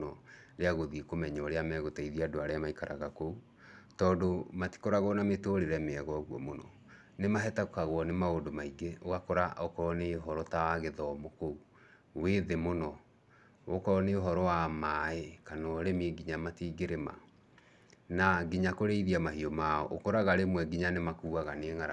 rĩa gũthiĩ kũmenya ũrĩa megũteithia andũ arĩa maikaraga kũu. tondũ matikoragwo na mĩtũrĩre mĩega ũguo mũno. Nĩ mahetũkagwo nĩ maũndũ maingĩ. Ũgakora o korwo ni ũhoro ta wa githomo kũu, wĩ thĩ mũno. O korwo nĩ ũhoro wa maaĩ, kana ũrimi nginya matingĩrĩma. Na nginya kũrĩithia mahiũ mao ũkoraga rĩmwe nginya nĩmakuaga nĩ ngaragu